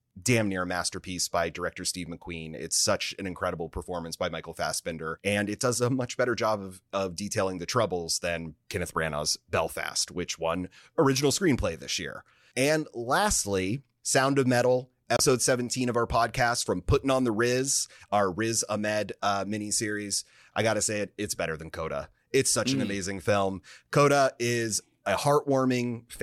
damn near a masterpiece by director Steve McQueen. It's such an incredible performance by Michael Fassbender, and it does a much better job of, of detailing the troubles than Kenneth Branagh's Belfast, which won original screenplay this year. And lastly, Sound of Metal episode 17 of our podcast from Putting on the Riz, our Riz Ahmed uh, miniseries. I got to say it, it's better than Coda. It's such mm. an amazing film. Coda is a heartwarming